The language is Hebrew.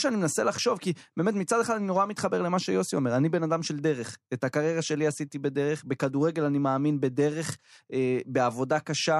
שאני מנסה לחשוב, כי באמת מצד אחד אני נורא מתחבר למה שיוסי אומר, אני בן אדם של דרך, את הקריירה שלי עשיתי בדרך, בכדורגל אני מאמין בדרך, אה, בעבודה קשה,